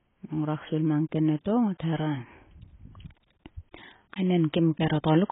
Ngruak svil mang ke nieto ngot hera kaenenkim kero tgoluk